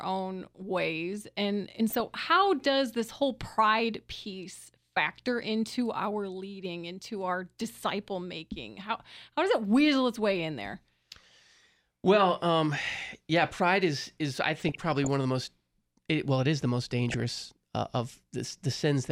own ways. And and so how does this whole pride piece factor into our leading, into our disciple making? How how does it weasel its way in there? Well, um, yeah, pride is is I think probably one of the most it, well, it is the most dangerous uh, of this, the sins